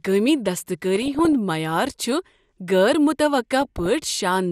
مقٲمی دستکٲری ہنٛد معیار چھ غیر متوقع پٲٹھۍ